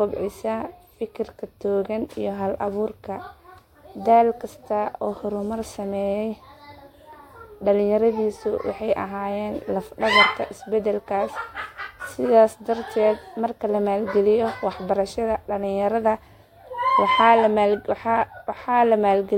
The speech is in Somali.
kobcisaa fikirka togan iyo hal abuurka. Dal kasta oo horumar sameeyay, dhalinyaradiisu waxay ahaayeen laf dhabarta isbedelkaas. Sidaas darteed, marka la maalgeliyo waxbarashada dhalinyarada, waa la maalgeliyay